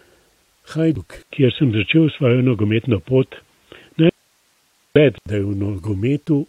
Hajduk, kjer sem začel svojo nogometno pot, naj zgled, da je v nogometu